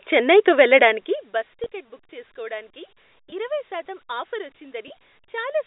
చెన్నైకి వెళ్ళడానికి bus ticket book చేసుకోడానికి ఇరవై శాతం ఆఫర్ వచ్చిందని చాలా